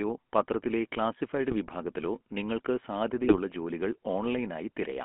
പത്രത്തിലെ ക്ലാസിഫൈഡ് വിഭാഗത്തിലോ നിങ്ങൾക്ക് സാധ്യതയുള്ള ജോലികൾ ഓൺലൈനായി തിരയാം.